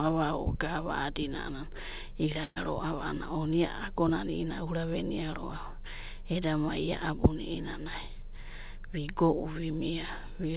gava a'adina iraroava ana ounanai ia agonana ia auraveniaroava eda mai ia abuna ieinanai vi'gou